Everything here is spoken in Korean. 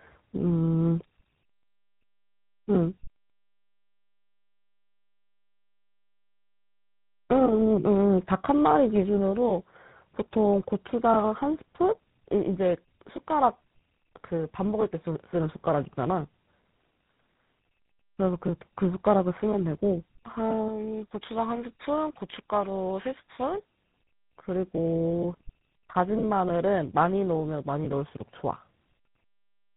음, 음, 음, 음, 음. 닭 한 마리 기준으로 보통 고추장 한 스푼? 이- 이제 숟가락 그 밥 먹을 때 쓰, 쓰는 숟가락 있잖아. 그래서 그, 그 숟가락을 쓰면 되고, 한, 고추장 한 스푼, 고춧가루 세 스푼, 그리고 다진 마늘은 많이 넣으면 많이 넣을수록 좋아.